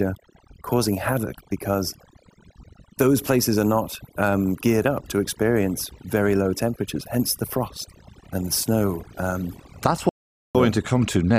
causing havoc because those places are not um, geared up to experience very low temperatures, hence the frost and the snow. Um, that's going to come to